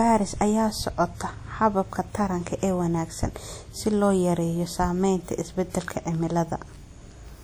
baaris ayaa socota hababka taranka ee wanaagsan si loo yareeyo saameynta isbedelka cimilada.